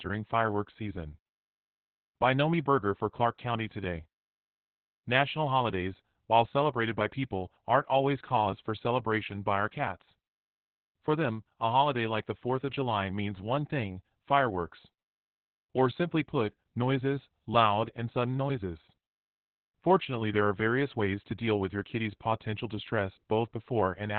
during fireworks season. By Nomi Berger for Clark County Today. National holidays, while celebrated by people, aren't always cause for celebration by our cats. For them, a holiday like the 4th of July means one thing fireworks. Or simply put, noises, loud and sudden noises. Fortunately, there are various ways to deal with your kitty's potential distress both before and